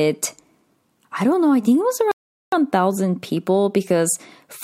with, I don't know, I think it was around 1,000 people because